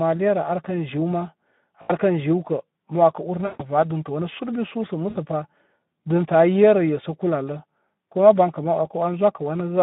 zumalerə ar kən zewma ar kən zewkə mə wəkə urnə va dəntə wani sulu su sə məsəpa dəntə a yerə yesə kulə allə kuma baykə ma wəkə wən zokə wani